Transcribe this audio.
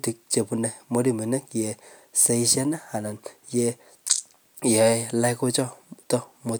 chebune mwalimuenik yeisoisoni anan yeyoe lagochotok